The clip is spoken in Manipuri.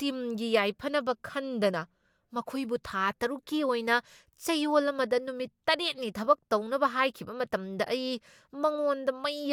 ꯇꯤꯝꯒꯤ ꯌꯥꯏꯐꯅꯕ ꯈꯟꯗꯅ ꯃꯈꯣꯏꯕꯨ ꯊꯥ ꯇꯔꯨꯛꯀꯤ ꯑꯣꯏꯅ ꯆꯌꯣꯜ ꯑꯃꯗ ꯅꯨꯃꯤꯠ ꯇꯔꯦꯠꯅꯤ ꯊꯕꯛ ꯇꯧꯅꯕ ꯍꯥꯏꯈꯤꯕ ꯃꯇꯝꯗ ꯑꯩ ꯃꯉꯣꯟꯗ ꯃꯩ